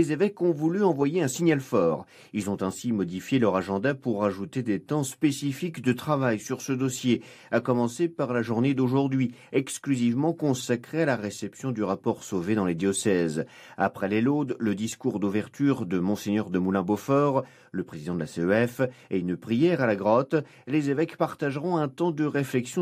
les évêques ont voulu envoyer un signal fort. Ils ont ainsi modifié leur agenda pour ajouter des temps spécifiques de travail sur ce dossier, à commencer par la journée d'aujourd'hui, exclusivement consacrée à la réception du rapport Sauvé dans les diocèses. Après les laudes, le discours d'ouverture de Monseigneur de Moulin-Beaufort, le président de la CEF, et une prière à la grotte, les évêques partageront un temps de réflexion